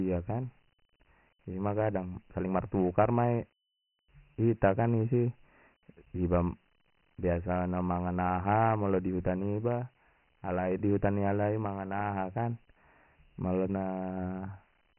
dia kan ima kadang saling martukar ma ita kan isi iba biasana mangan aha molo dihuta niba alai di huta ni alai mangan aha kan molo na